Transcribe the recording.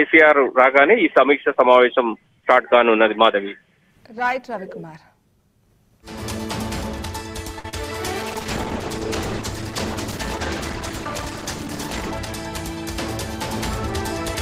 కేసీఆర్ రాగానే ఈ సమీక్ష సమావేశం స్టార్ట్ కానున్నది మాధవి రైట్ రవికుమార్